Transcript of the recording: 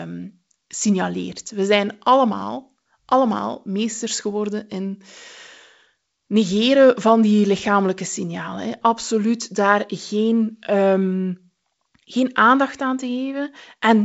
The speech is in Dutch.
signaleert. We zijn allemaal allemaal meesters geworden in negeren van die lichamelijke signalen. Hè. Absoluut daar geen, ehm, geen aandacht aan te geven en